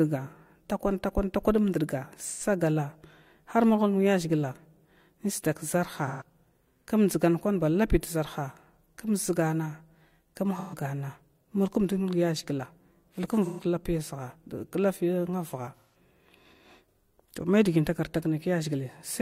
takwan ta kwan in umdraga sagala har mulhumulg yaʒhigla, in sda kʒarh km dʒgan kwan ba lapi duʒarha kum ʒugana kum huba gana mulkumdu mul yaʒhigla vulkumd klapiya vuha, to may dgi in tagartag mai kya ʒhilaya sai